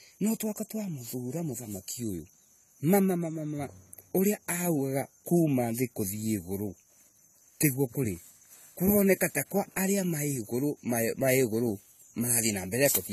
No twauka twamuthura muthamaki huyu, mamama uria augaga kuma thi kuthii iguru tiguo kuri. Kuroneka tako aria mai iguromai iguru mareenderea kuthii